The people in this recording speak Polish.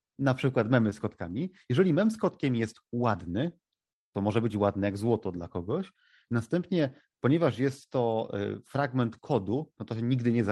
Na przykład memy z kotkami. Jeżeli mem z kotkiem jest ładny, to może być ładny jak złoto dla kogoś. Następnie, ponieważ jest to e, fragment kodu, no to się nigdy nie